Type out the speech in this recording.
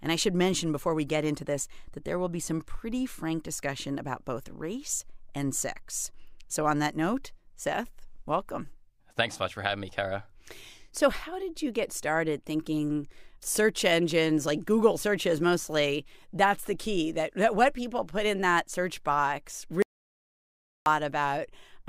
And I should mention before we get into this that there will be some pretty frank discussion about both race and sex. So, on that note, Seth, welcome. Thanks so much for having me, Kara. So, how did you get started thinking search engines, like Google searches mostly, that's the key? That, that what people put in that search box really lot about